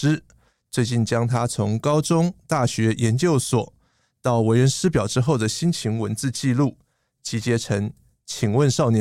师，最近将他从高中、大学、研究所到为人师表之后的心情文字记录，集结成《请问少年